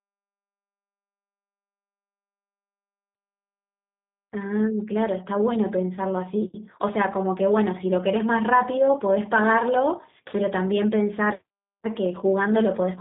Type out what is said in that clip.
Ah, claro, está bueno pensarlo así. O sea, como que bueno, si lo querés más rápido, podés pagarlo, pero también pensar que jugando lo podés